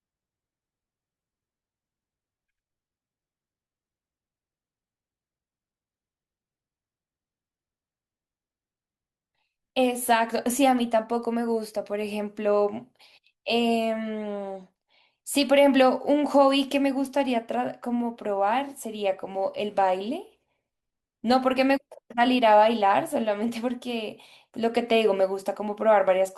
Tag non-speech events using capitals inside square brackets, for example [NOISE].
Exacto, sí, a mí tampoco me gusta, por ejemplo, em, sí, por ejemplo, un hobby que me gustaría tra- como probar sería como el baile. No porque me gusta salir a bailar, solamente [LAUGHS] porque lo que te digo, me gusta como probar varias